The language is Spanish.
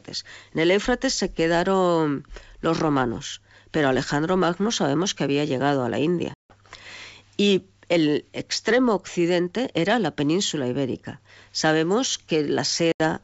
En el Éufrates se quedaron los romanos, pero Alejandro Magno sabemos que había llegado a la India. Y el extremo occidente era la península ibérica. Sabemos que la seda,